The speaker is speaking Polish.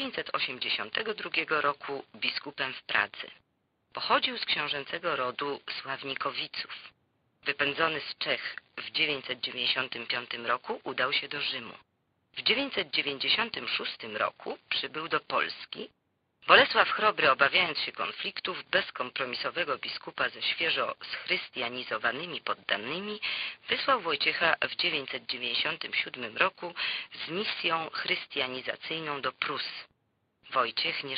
982 roku biskupem w Pradze. Pochodził z książęcego rodu Sławnikowiców. Wypędzony z Czech w 995 roku udał się do Rzymu. W 996 roku przybył do Polski, Bolesław Chrobry, obawiając się konfliktów bezkompromisowego biskupa ze świeżo schrystianizowanymi poddanymi, wysłał Wojciecha w 997 roku z misją chrystianizacyjną do Prus. Wojciech, nie